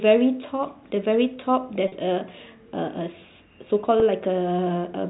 very top the very top there's a uh uh s~ so called like a